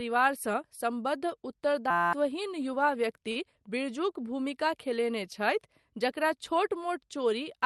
परिवारसँ सम्बद्ध उत्तरदायित्वहीन युवा व्यक्ति बिरजूक भूमिका खेलेने छथि जकरा छोट मोट चोरी